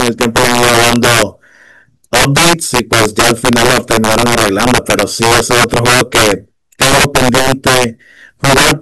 el tiempo le han ido dando updates y pues ya al final lo terminaron arreglando, pero sí, ese es otro juego que tengo pendiente jugar,